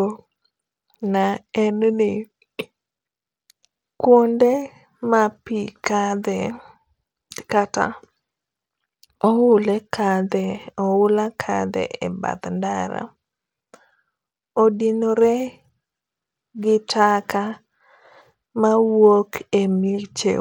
na en ni kuonde ma pi kadhe kata oula kadhe e bath ndara odinore gi taka ma wuok e mieche